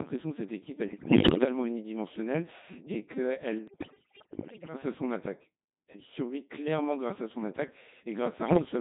l'impression que cette équipe, elle est devenue totalement unidimensionnelle et qu'elle survit grâce à son attaque. Elle survit clairement grâce à son attaque et grâce à un Russell